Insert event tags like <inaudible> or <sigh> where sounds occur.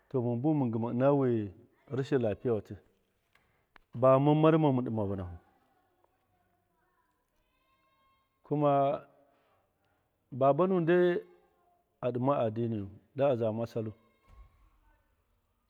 to mɨn buwin gɨma ɨna wi ranshin tlapɨye watɨ ba mɨn marma mɨn ɗima vɨnahu <noise> kuma baba nuwin dai aɗimma addiniyu don azama sallu